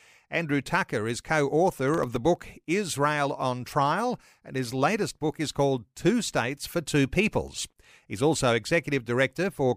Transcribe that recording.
Andrew Tucker is co author of the book Israel on Trial, and his latest book is called Two States for Two Peoples. He's also Executive Director for